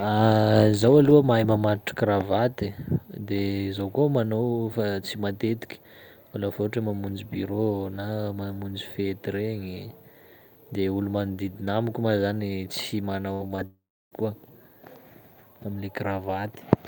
Zaho aloha mahay mamatotry kravaty e, de zaho koa manao fa tsy matetiky, lafa ohatry hoe mamonjy burô na mamonjy fety reny de olo magnodidina amiko moa zany tsy manao koa amine kravaty.